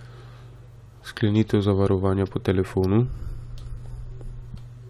Sklenitev zavarovanja po telefonu?